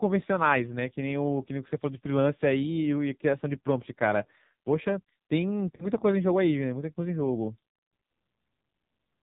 convencionais, né? Que nem o que nem o que você falou de freelance aí e o- e a criação de prompt, cara. Poxa, tem, tem coisa em jogo aí, né? Muita coisa em jogo.